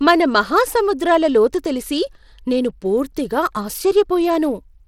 మన మహాసముద్రాల లోతు తెలిసి నేను పూర్తిగా ఆశ్చర్యపోయాను!